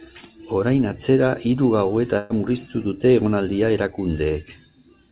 Orain, atzera hiru gauetara murriztu dute egonaldia erakundeek.